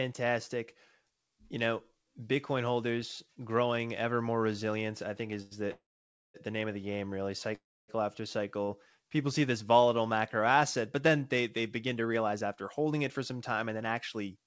Fantastic you know, Bitcoin holders growing ever more resilience, I think is the, the name of the game, really, cycle after cycle. People see this volatile macro asset, but then they, they begin to realize after holding it for some time and then actually